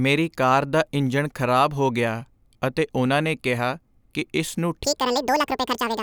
ਮੇਰੀ ਕਾਰ ਦਾ ਇੰਜਣ ਖ਼ਰਾਬ ਹੋ ਗਿਆ ਅਤੇ ਉਨ੍ਹਾਂ ਨੇ ਕਿਹਾ ਕੀ ਇਸ ਨੂੰ ਠੀਕ ਕਰਨ ਲਈ ਦੋ ਲੱਖ ਰੁਪਏ, ਖ਼ਰਚ ਆਵੇਗਾ